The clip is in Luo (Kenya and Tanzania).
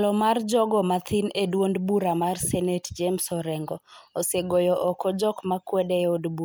mar jogo mathin e duond bura mar Senate, James Orengo, osegoyo oko jok makwede e od